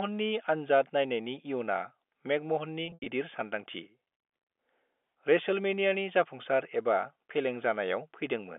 आनजाद नायनायनि इयुना मेकम'हननि गिदिर सानदांथि, रेसलमेनियानि जाफुंसार एबा फेलें जानायाव फैदोंमोन।